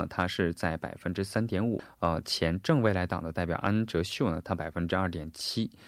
他是在百分之三点五。呃，前正未来党的代表安哲秀呢？他百分之二点七。